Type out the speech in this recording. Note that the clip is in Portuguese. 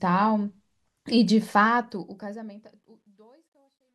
tal. E de fato, o casamento. O, dois que eu achei